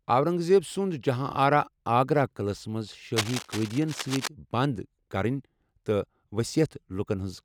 اورنٛگ زیب سُنٛد جہان آرا آگرا قِلعس منٛز شٲہی قٲدٮ۪ن سۭتۍ بنٛد کَرٕنۍ تہٕ ؤسِیتھ لُکن ہٕنٛزٕ